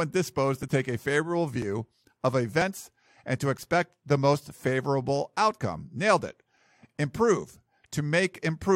disposed to take a favorable view of events and to expect the most favorable outcome. Nailed it. Improve, to make